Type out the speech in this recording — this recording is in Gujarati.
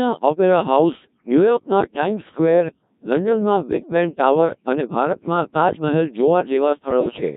Opera house, new યોર્કના times square, લંડનમા big બેન ટાવર અને ભારત માં તાજમહલ જોવા જેવા સ્થળો છે.